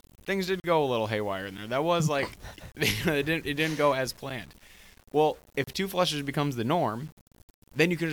things did go a little haywire in there. That was like it didn't it didn't go as planned. Well, if two flushes becomes the norm, then you can